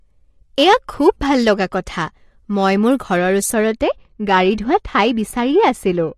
এয়া খুব ভাল লগা কথা! মই মোৰ ঘৰৰ ওচৰতে গাড়ী ধোৱা ঠাই বিচাৰিয়েই আছিলোঁ।